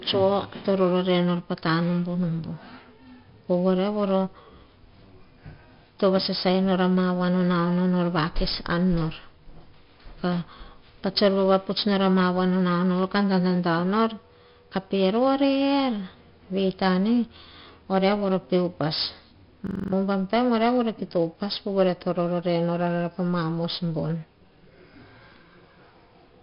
to vakas rore nor pa ma ta nubunubu. Pavoria to vakes vasasa nor ama voa na ono nor anan nor pa tsor vava puts nor ama voa na ono vori nor anan nor. Kah rore er. Vei tane oria voropo upas ubam bon oria voro kito upas. Pa mamos bon.